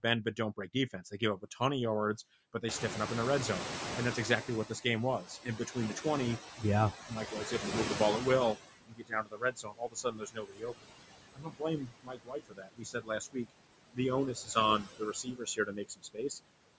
bend but don't break defense. They give up a ton of yards, but they stiffen up in the red zone. And that's exactly what this game was. In between the 20, yeah, Mike White's able to move the ball at will you get down to the red zone, all of a sudden there's nobody open. I don't blame Mike White for that. We said last week the onus is on the receivers here to make some space,